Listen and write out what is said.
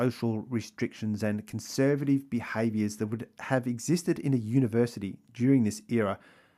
social restrictions and conservative behaviours that would have existed in a university during this era,